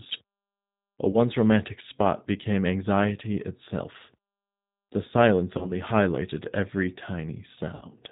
a once romantic spot became anxiety itself. The silence only highlighted every tiny sound.